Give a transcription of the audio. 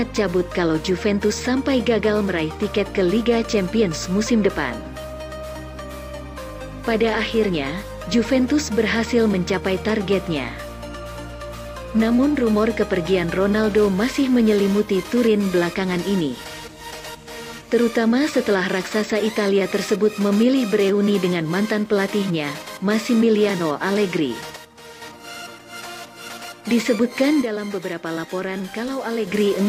cabut kalau Juventus sampai gagal meraih tiket ke Liga Champions musim depan. Pada akhirnya, Juventus berhasil mencapai targetnya. Namun rumor kepergian Ronaldo masih menyelimuti Turin belakangan ini. Terutama setelah raksasa Italia tersebut memilih bereuni dengan mantan pelatihnya, Massimiliano Allegri. Disebutkan dalam beberapa laporan kalau Allegri